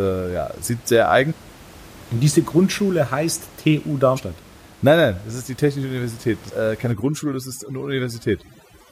äh, ja, sieht sehr eigen Und diese Grundschule heißt TU Darmstadt. Nein, nein, das ist die Technische Universität. Das äh, keine Grundschule, das ist eine Universität.